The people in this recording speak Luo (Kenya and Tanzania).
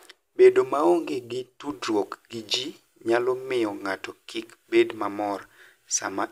Bedo maonge gi tudruok gi ji nyalo miyo ng'ato kik bed mamor sama